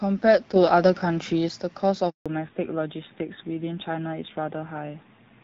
compared to other countries the cost of domestic logistics within China is rather high